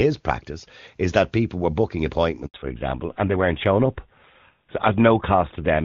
his practice is that people were booking appointments, for example, and they weren't showing up. So at no cost to them